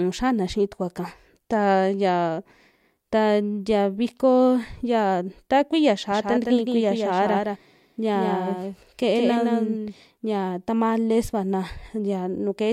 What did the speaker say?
xana xii tukuaka taa yia ta ya viko yaa ta kuiya xiaa, ta kii kuiya xiaa ra yaa keena ya tamale suvana ya, nuu ke'e